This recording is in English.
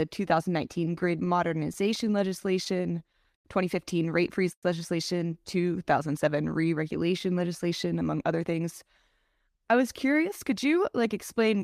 2019 grid modernization legislation, 2015 rate freeze legislation, 2007 re regulation legislation, among other things. I was curious, could you like explain